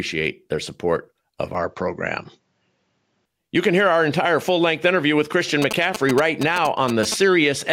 appreciate their support of our program. You can hear our entire full length interview with Christian McCaffrey right now on the SiriusXM